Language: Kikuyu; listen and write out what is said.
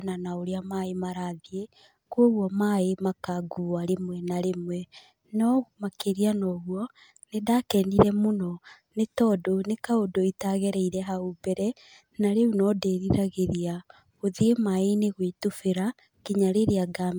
na ũrĩa maĩ marathiĩ, kũguo maĩ makangua rĩmwe na rĩmwe. No makĩria na ũguo, nĩ ndakenire mũno nĩ tondũ nĩ kaũndũ itagereire hau mbere na rĩu na ndĩriragĩria gũthiĩ maĩ-inĩ gwĩtubĩra nginya rĩrĩa